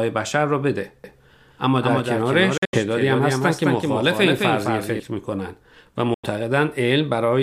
بشر رو بده. اما در کنارش تعدادی هم هستن که مخالف این فرضیه فکر میکنن و معتقدن علم برای